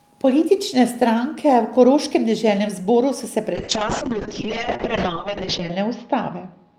Politične stranke v koroškem deželnem zboru so se pred časom lotile prenove deželne ustave.